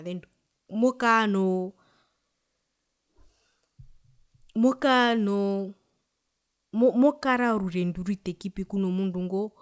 omuhazendu mokaa noo mokaa orure nduritekipi kuno mundu ngo